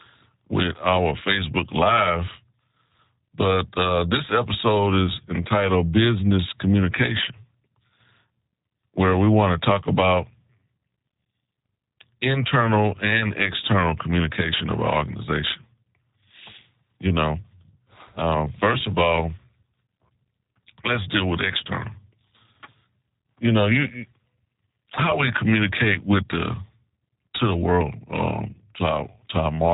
with our Facebook Live. But uh, this episode is entitled Business Communication, where we want to talk about internal and external communication of our organization. You know, uh, first of all, let's deal with external. You know, you how we communicate with the to the world, um, to our to our market.